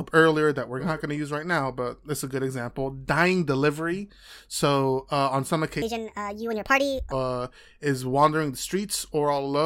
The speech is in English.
up earlier that we're not going to use right now, but it's a good example. Dying delivery. So uh, on some occasion, uh, you and your party uh, is wandering the streets or all alone,